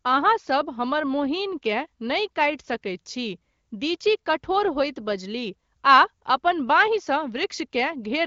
आहाँसब हमर मोहिनकेँ नहि काटि सकैत छी, दीची कठोर होइत बजलीह आ अपन बाँहिसँ वृक्षकेँ घेर